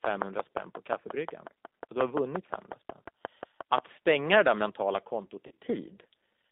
500 spänn på kaffebryggan. Att du har vunnit 500 spänn. Att stänga det där mentala kontot tid